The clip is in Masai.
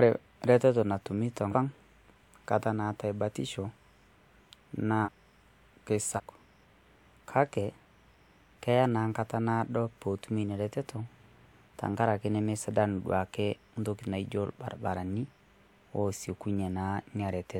reteto natumi tenkopang nkata naatai batisho naa keisapuk kake keyaa naa enkata naado pootum ina reteto tenkaraki nemesidau duake ntoki naaijio irbarabarani ooshukunyie naa ina reteto